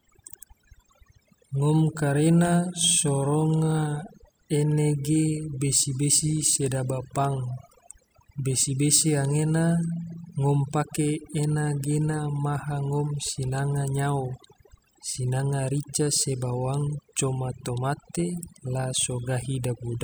Ngom karena so ronga ene ge besi-besi sedaba pang, besi-besi anggena ngom pake ena gena maha ngom sinanga nyao, sinanga rica, se bawang coma tomate la so gahi dabu-dabu,